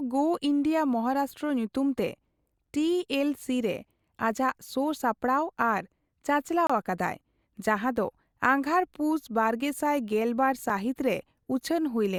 ᱜᱳ India Maharashtra ᱧᱩᱛᱩᱢᱛᱮ T L C ᱼᱨᱮ ᱟᱡᱟᱜ ᱥᱳ ᱥᱟᱯᱲᱟᱣ ᱟᱨ ᱪᱟᱪᱞᱟᱣ ᱟᱠᱟᱫᱟᱭ, ᱡᱟᱦᱟᱸ ᱫᱚ ᱟᱸᱜᱷᱟᱲᱼᱯᱩᱥ ᱵᱟᱨᱜᱮᱥᱟᱭ ᱜᱮᱞᱵᱟᱨ ᱥᱟᱹᱦᱤᱛ ᱨᱮ ᱩᱪᱷᱟᱹᱱ ᱦᱩᱭ